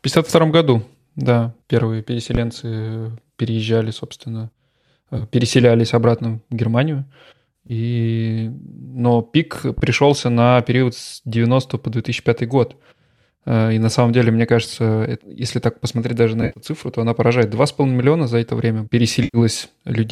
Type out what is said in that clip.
52 году, да, первые переселенцы переезжали, собственно, э, переселялись обратно в Германию. И... Но пик пришелся на период с 90 по 2005 год. Э, и на самом деле, мне кажется, если так посмотреть даже на эту цифру, то она поражает. 2,5 миллиона за это время переселилось